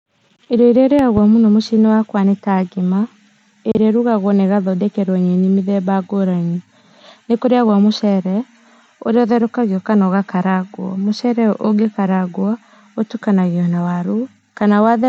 Irio irĩa ĩrĩagwo mũno mũciĩ inĩ wakwa nĩ ta ngima ĩrĩa ũrũgagwo na ĩgathondekerwo nyeni mĩthemba ngũrani nĩ kũriagwo mũcere ũrĩa ũtherũkagio kana ũgakarangwo mũcere ũgĩkarangwo ũtũkangio na warũ kana